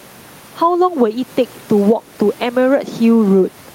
how long will it take to walk to Emerald Hill Road